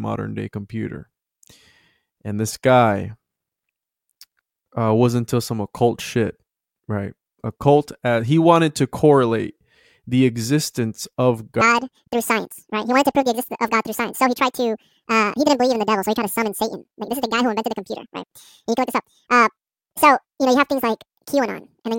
modern day computer. And this guy uh, was into some occult shit, right? Occult. Uh, he wanted to correlate the existence of God through science, right? He wanted to prove the existence of God through science. So he tried to. Uh, he didn't believe in the devil, so he tried to summon Satan. Like this is the guy who invented the computer, right? And you can look this up. Uh, so you know you have things like qanon and then